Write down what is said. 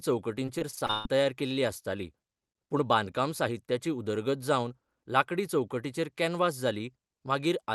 चौकटीचेर साल तयार केल्लीं आसतालीं, पूण बांदकाम साहित्याची उदरगत जावन लांकडी चौकटीचेर कॅनव्हास जाली, मागीर